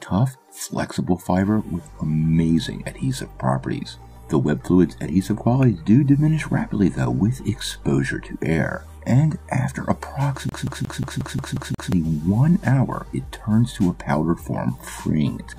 tough, flexible fiber with amazing adhesive properties. The web fluid's adhesive qualities do diminish rapidly though with exposure to air, and after approximately one hour, it turns to a powdered form, freeing its